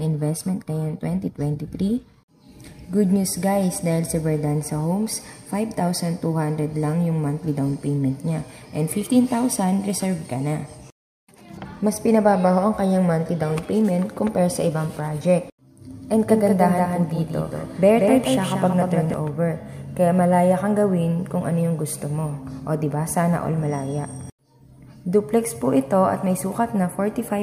investment ngayong 2023? Good news guys, dahil si Verdansa Homes, 5,200 lang yung monthly down payment niya and 15,000 reserve ka na. Mas pinababaho ang kanyang monthly down payment compare sa ibang project. And kagandahan po dito, bear type siya kapag na turnover. Kaya malaya kang gawin kung ano yung gusto mo. O di ba sana all malaya. Duplex po ito at may sukat na 45.5